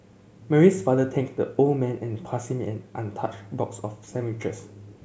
Mary's father thanked the old man and passed him an untouched box of sandwiches